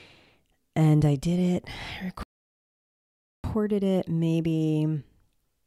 And I did it, I recorded it maybe